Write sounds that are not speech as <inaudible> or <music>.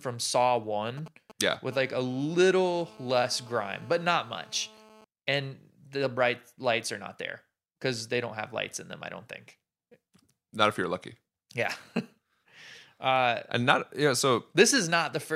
from Saw 1. Yeah. With like a little less grime, but not much. And the bright lights are not there because they don't have lights in them. I don't think. Not if you're lucky. Yeah. <laughs> uh, and not yeah. So this is not the